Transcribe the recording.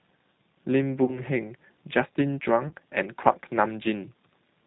Lim Boon Heng Justin Zhuang and Kuak Nam Jin